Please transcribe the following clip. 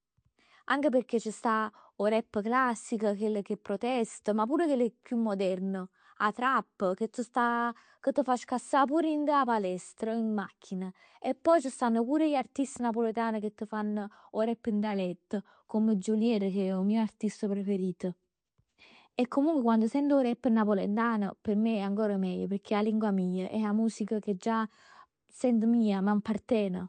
Anche pecchè c' sta 'o rap classico, chell che protesta, ma pur chell chiù moderno. 'A trap che c' sta, che t' fa scassà pur dint 'a palestra o in macchina. E poj c' stann pur gli artisti napoletano che t' fann 'o rap in dialett. Come Geolier che è 'o mio artista preferit. E comunque quann sent 'o rap napoletano p' me è ancora meglio pecchè è 'a lingua mij. È 'a musica che già sento mia e m'apparten.